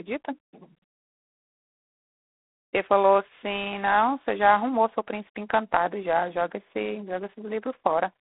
acredita? Ele falou assim: não, você já arrumou seu príncipe encantado já, joga esse, joga esses livros fora.